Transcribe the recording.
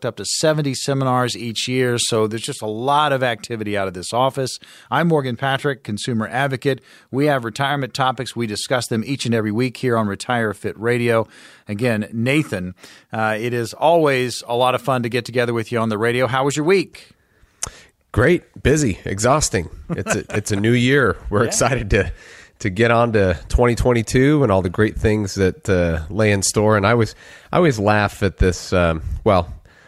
up to 70 seminars each year. So there's just a lot of activity out of this office. I'm Morgan Patrick, consumer advocate. We have retirement topics. We discuss them each and every week here on Retire Fit Radio. Again, Nathan, uh, it is always a lot of fun to get together with you on the radio. How was your week? Great, busy, exhausting. It's a, it's a new year. We're yeah. excited to to get on to 2022 and all the great things that uh, lay in store. And I was I always laugh at this. Um, well,